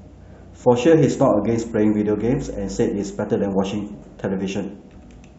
for sure he is not against playing video games and said it's better than watching television